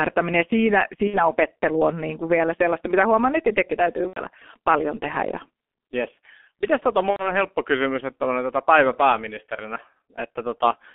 ymmärtäminen ja siinä, siinä opettelu on niin kuin vielä sellaista, mitä huomaan, nyt itsekin täytyy vielä paljon tehdä. Ja... Yes. Mitäs tota, mulla helppo kysymys, että tota päivä pääministerinä, että tota,